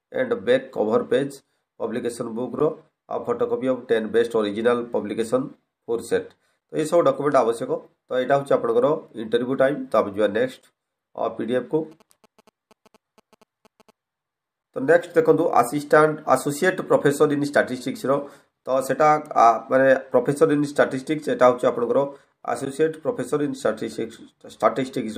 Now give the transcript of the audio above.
and back cover page publication book रहा photo copy of ten best original publication four set तो ये सब document आवश्यक तो यहाँ हूँ आपंकर इंटरव्यू टाइम तो आप जा नेक्स्ट पी डी एफ को तो नेक्स्ट देखो assistant associate professor in statistics ତ ସେଟା ମାନେ ପ୍ରଫେସର ଇନ୍ ଷ୍ଟାଟିଷ୍ଟିକ୍ସ ଏଟା ହେଉଛି ଆପଣଙ୍କର ଆସୋସିଏଟ୍ ପ୍ରଫେସର ଇନ୍ ଷ୍ଟାଟିଷ୍ଟିକ୍ସ ଷ୍ଟାଟିଷ୍ଟିକ୍ସର